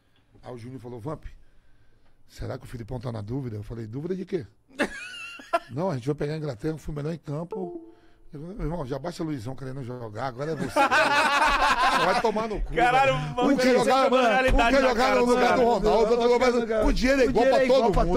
Aí o Júnior falou, Vamp, será que o Filipão tá na dúvida? Eu falei, dúvida de quê? Não, a gente vai pegar a Inglaterra, fui melhor em campo, meu irmão, já baixa o Luizão querendo jogar, agora é você. vai tomar no cu. Caralho, mano. Um quer jogar, mano, um quer jogar no lugar do Ronaldo, o dinheiro é igual, pra, é